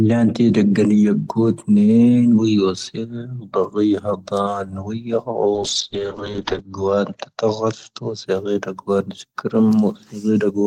ⵏⵍⴰⵏⵜⵉⴷⴰⴳ ⴳⴰⵏⵢⴰⴳoⵜ ⵏⴻⵏⴻ,. ⵡⵉⵢoⵙⵉⵔ ⴷⵀⵔⵉⵀⴰ ⴷⴰⵏ,. ⵡⵉⵢoⵙⵉⵔ ⴷⵀⴰⴳⵡⴰⵏ,. ⵜⴰⵜⴰⵇⴰⵙⵜⵓ,. ⵡⵉⵢoⵙⵉⵔ ⴷⵀⴰⴳⵡⴰⵏ,. ⵙⴽⵔⵉⵎⵎ,. ⵡⵉⵢoⵙⵉⵔ ⴷⵀⴰⴳⵡⴰⵏ.